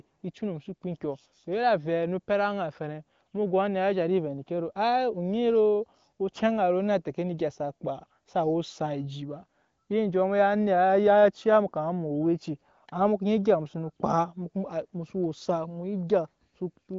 ecu no mu xso kpa eŋke tɔ iri avɛ no pɛt aŋa eferem mu go anet waa zhat evɛ endeke ai oŋe ro ocɛŋa ni na tɛka ni egya ni saa kpa xsa we osak eji ba iri njɔ o woo shaŋ anet waa ciya mu kama mu we owɛci amma mu ko nyi egya mu sono kpa mu soo we osak mu ya egya